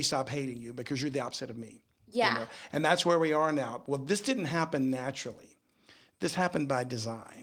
stop hating you because you're the opposite of me. Yeah. You know? And that's where we are now. Well, this didn't happen naturally. This happened by design.